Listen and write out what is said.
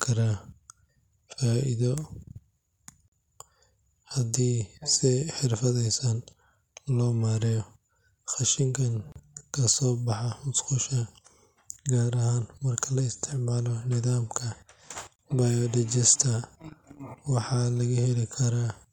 karaa faa’iido haddii si xirfadeysan loo maareeyo. Qashinka kasoo baxa musqusha, gaar ahaan marka la isticmaalo nidaamka bio-digester, waxaa laga heli karaa